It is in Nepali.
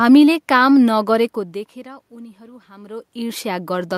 हामीले काम नगरेको देखेर उनीहरू हाम्रो इर्ष्या गर्दछन्।